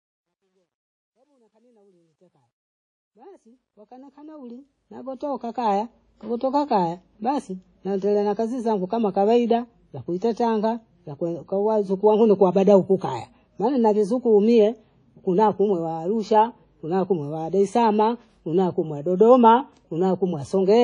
na kugola, hebu nakane nauli niite kaya basi bhakanaka nauli nagotoka kaya nagotoka kaya basi naendelea na kazi zangu kama kawaida, za kuita tanga za kuweka wazunkaunu kuabadaukukaya maana navizukuu mie kuna nku wa Arusha, kuna nku wa Dalisalama kuna nku wa Dodoma, kuna nku wa Songea,